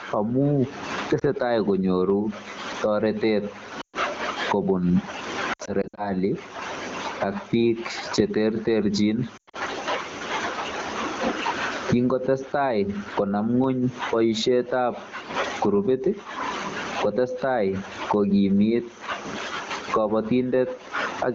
amun tesetai konyoru toretet kobun sergali ak biik cheterterjin, king'otestai konam ny'weny boisiet ab kurubit ii kotestai kogimit kobotindet